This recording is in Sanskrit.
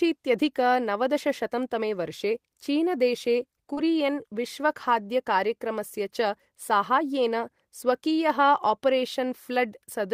नवाशीत्यधिक नवदशशतं तमे वर्षे चीनदेशे कुरिएन् विश्वखाद्यकार्यक्रमस्य च साहाय्येन स्वकीयः ऑपरेशन फ्लड